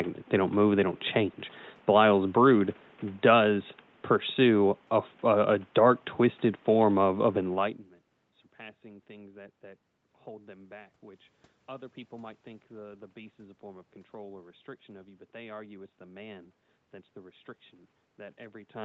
They don't move. They don't change. Belial's brood does pursue a, a, a dark, twisted form of of enlightenment, surpassing things that that hold them back, which other people might think the, the beast is a form of control or restriction of you, but they argue it's the man that's the restriction. That every time